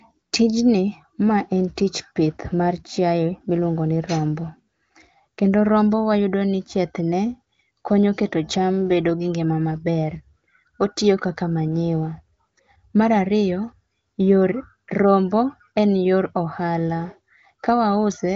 Tijni ma en tich pith mar chiaye miluongo ni rombo. Kendo rombo wayudo ni chiethne konyo keto cham bedo gi ngima maber. Otiyo kaka manyiwa. Mar ariyo, yor rombo en yor ohala. Ka wause